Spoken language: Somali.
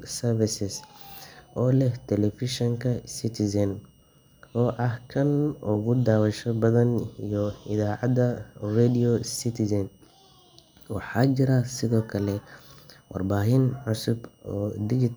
Media Services, oo leh telefishinka Citizen TV, oo ah kan ugu daawashada badan, iyo idaacadda Radio Citizen. Waxaa jira sidoo kale warbaahin cusub oo dijitaal